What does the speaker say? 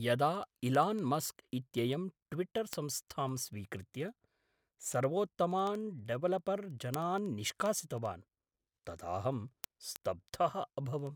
यदा Elon Musk इत्ययं Twitter संस्थां स्वीकृत्य सर्वोत्तमान्डेवलपर्जनान् निष्कासितवान् तदाहं स्तब्धः अभवम्।